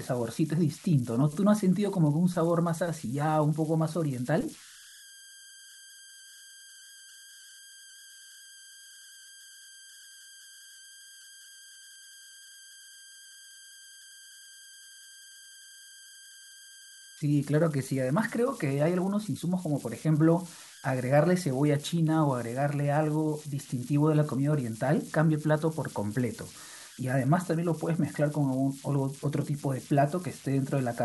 saborcito es distinto, ¿no? ¿Tú no has sentido como que un sabor más asillado, un poco más oriental? Sí, claro que sí. Además creo que hay algunos insumos como por ejemplo agregarle cebolla china o agregarle algo distintivo de la comida oriental, cambia el plato por completo. Y además también lo puedes mezclar con algún- algo- otro tipo de plato que esté dentro de la